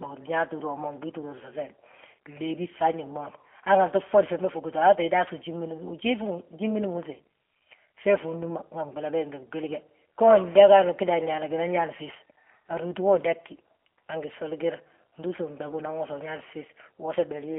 bâjúru bijaa ttúur omon bii ttúur odisafel, gŧafñi gmoon. Hanganti ffodi fembe fi ugiti, a fwaati fe, dasu ujimmin, ujimin fi nwúse, fee fi unúm a nɓula be ngi gwili ge. Gee wo dangayi, han ugi daan ñaana ginan ñaani fis, a rúuti ma wi udangi, han gisoli giir, ndu usúmna, unan wosi uñaani fi, uwosa beli